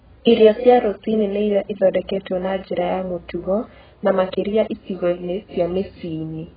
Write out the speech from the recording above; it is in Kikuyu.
Irio cia rũcinĩ nĩ iria ithondeketwo na njĩra ya mũtugo, na makĩria icigo-inĩ cia mĩciĩ-inĩ.